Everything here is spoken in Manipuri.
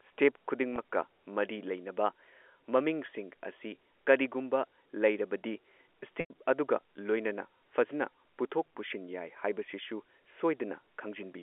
ꯁ꯭ꯇꯦꯞ ꯈꯨꯗꯤꯡꯃꯛꯀ ꯃꯔꯤ ꯂꯩꯅꯕ ꯃꯃꯤꯡꯁꯤꯡ ꯑꯁꯤ, ꯀꯔꯤꯒꯨꯝꯕ ꯂꯩꯔꯕꯗꯤ, ꯁꯇꯦꯞ ꯑꯗꯨꯒ ꯂꯣꯏꯅꯅ ꯐꯖꯅ ꯄꯨꯊꯣꯛ ꯄꯨꯁꯤꯟ ꯌꯥꯏ ꯍꯥꯏꯕꯁꯤꯁꯨ ꯁꯣꯏꯗꯅ ꯈꯪꯖꯤꯟꯕꯤꯎ꯫